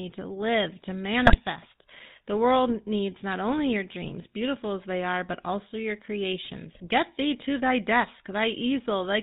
need to live, to manifest. The world needs not only your dreams, beautiful as they are, but also your creations. Get thee to thy desk, thy easel, thy